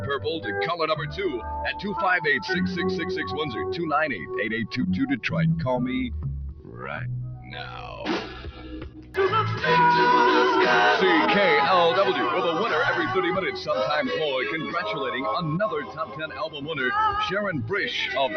Purple, to caller number two at 258 or 298-8822 Detroit. Call me right Sometimes more congratulating another top 10 album winner, Sharon Brish of